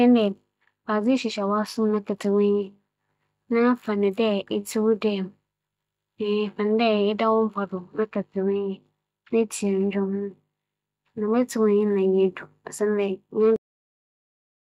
na wͻafa dɛm kwan yi do etu kwan mpɛn ahorow pii. Dɛm ntsi sie abotar na dwedwe wo ho na hwee rinnsi. ͻnnyɛ biribiara, ͻnnsɛ mber mpo, ntsɛm pa no na edur beebi a erohwehwɛ ekodur ntsi ibotum agye wo nsa na enya wo ndwom bi etsie ber a este mu